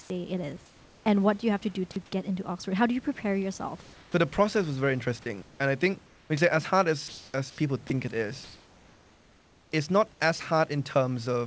say it is? And what do you have to do to get into Oxford? How do you prepare yourself? So the process was very interesting. And I think when you say as hard as, as people think it is, it's not as hard in terms of